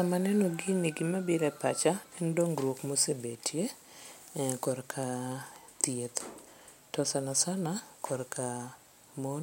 Sama aneno gini gimabiro e pacha en dongruok mosebetie korka thieth to sana sana korka mon